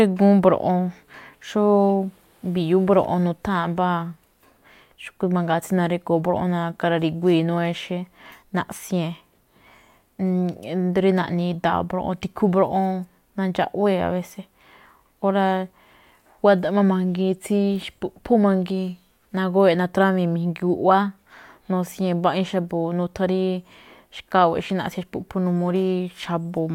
ngrigu̱ún mbroꞌon, xóo mbi̱yú mbroꞌo̱n nutháa̱n mbáa xu̱kú mangaa tsí nangrigo̱o̱ mbroꞌon na̱ka̱ ra̱ri̱guii̱ inuu exe̱, naꞌsiee̱n, ído̱ rí naꞌni̱i̱ idaaꞌ mbroꞌon tikhu mbroꞌon, nandxaꞌwee̱, abése̱s. Óra̱ guáda̱ꞌ máꞌ mangiin tsí xpu̱ꞌphún mangiin, nagowée̱ natrámii̱n mijngi guꞌwáá, nosiee̱n, mbaꞌiin xa̱bo̱ nuthan rí xkawe̱ꞌ xí naꞌsian xpu̱ꞌphún, n uu rí xa̱bo̱